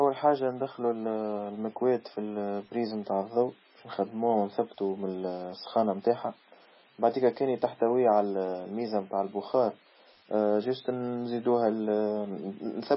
أول حاجة ندخلو المكواة في البريزو نتاع الظو، شو نخدموه ونثبتو من السخانة متاعها، بعد كدا كإني تحتوي على الميزة متاع البخار، جست نزيدوها لنثبتو